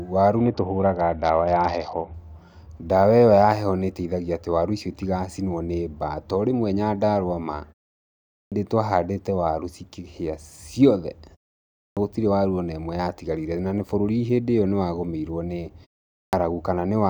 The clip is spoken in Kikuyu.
waru nĩ tũhũraga ndawa ya heho. Ndawa ĩyo ya heho nĩ ĩteithagia atĩ waru icio itigacinwo nĩ mbaa, to rĩmwe Nyandarua maa, hĩndĩ twahandĩte waru cikĩhĩa ciothe gũtirĩ waru ona ĩmwe yatigarire. Na bũrũri hĩndĩ ĩyo nĩ wagũmĩirwo nĩ ngaragu, kana nĩ